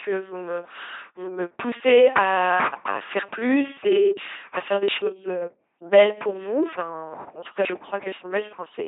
que vous me, vous me poussez à, à faire plus et à faire des choses euh, belles pour vous. Enfin, en tout cas, je crois qu'elles sont belles. Enfin,